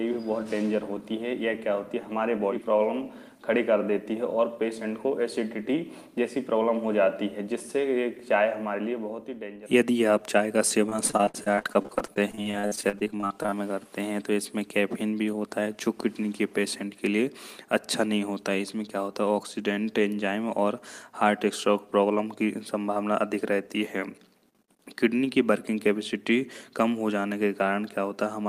लिए भी बहुत डेंजर होती है यह क्या होती है हमारे बॉडी प्रॉब्लम खड़ी कर देती है और पेशेंट को एसिडिटी जैसी प्रॉब्लम हो जाती है जिससे ये चाय चाय हमारे लिए बहुत ही डेंजर यदि आप चाय का सेवन सात से आठ कप करते हैं या इससे अधिक मात्रा में करते हैं तो इसमें कैफीन भी होता है जो किडनी के पेशेंट के लिए अच्छा नहीं होता है इसमें क्या होता है ऑक्सीडेंट एंजाइम और हार्ट स्ट्रोक प्रॉब्लम की संभावना अधिक रहती है किडनी की वर्किंग कैपेसिटी कम हो जाने के कारण क्या होता है हमारी